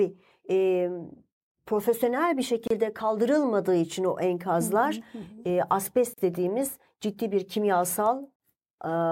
e, profesyonel bir şekilde kaldırılmadığı için o enkazlar e, asbest dediğimiz ciddi bir kimyasal e,